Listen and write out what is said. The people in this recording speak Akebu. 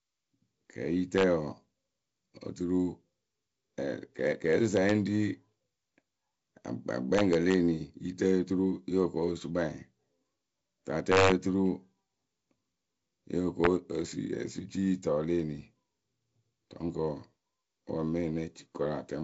kɛɛyitǝyǝ wǝǝ oturu kɛɛsɨsǝŋyǝ we ŋ ri akpɛŋkǝ le eniyǝ yitǝ oturu yo ko osukpɛŋyǝ tatǝyǝ oturu yo ko osucitɔyǝ le eniyǝ dɔŋkǝ wǝǝ wǝǝ ŋme ne ci koru a tɛŋ